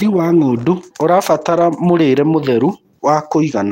wa ng'ondu ũrabatara mũrĩre mũtheru wa kũigana